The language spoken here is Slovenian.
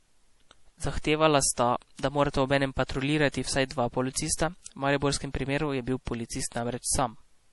Zahtevala sta, da morata obenem patruljirati vsaj dva policista, v mariborskem primeru je bil policist namreč sam.